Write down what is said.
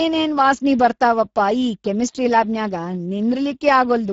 ಏನೇನ್ ವಾಸ್ನಿ ಬರ್ತಾವಪ್ಪಾ ಈ ಕೆಮಿಸ್ಟ್ರಿ ಲ್ಯಾಬನ್ಯಾಗ ನಿಂದ್ರಲಿಕ್ಕೇ ಆಗಲ್ದು.